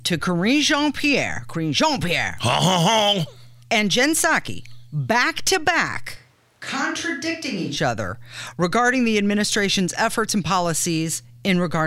to Karine Jean Pierre, Karine Jean Pierre, and Jen Psaki back to back contradicting each other regarding the administration's efforts and policies in regards